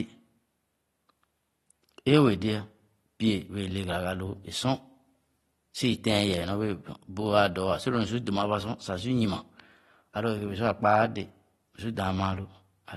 É'o be͂e͂ de͂, pie be͂e͂ le͂ gàrãgà lõõ e͂ sor sii lɛ̃ɛ̃n yɛɛ nyorbe͂e͂ boo ãã dɔ'a a'su lõ nu su duma abà-sor sah su nyuma, ãlõ ébébe͂e͂ si we͂e͂ kpàà a'dé, su dãn maalõ,